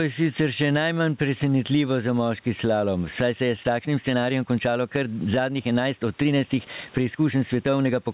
je sicer še najmanj presenetljivo za moški slalom, saj se je s takšnim scenarijem končalo kar zadnjih enajst od trinajstih preizkušenj svetovnega pokala.